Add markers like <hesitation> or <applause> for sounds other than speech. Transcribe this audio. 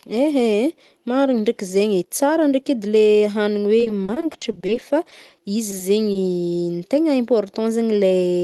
Marigny ndreky zegny eh! Tsara ndreiky edy leh hanigny hoe mangitry be fa izy zegny, <hesitation> tegna important zegny leh-